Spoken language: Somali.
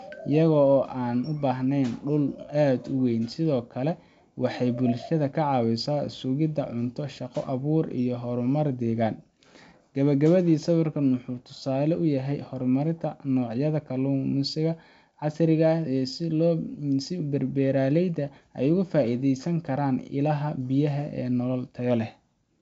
iyaga oo aan u baahnayn dhul aad u weyn. Sidoo kale, waxay bulshada ka caawisaa sugidda cunto, shaqo abuur, iyo horumar deegaanka ah. Gabagabadii, sawirkan wuxuu tusaale u yahay horumarinta noocyada kaluumaysiga casriga ah iyo sida beeraleyda ay uga faa’iideysan karaan ilaha biyaha si ay nolol tayo leh